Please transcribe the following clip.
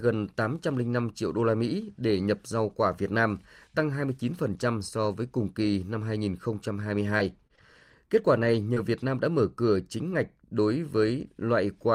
gần 805 triệu đô la Mỹ để nhập rau quả Việt Nam, tăng 29% so với cùng kỳ năm 2022. Kết quả này nhờ Việt Nam đã mở cửa chính ngạch đối với loại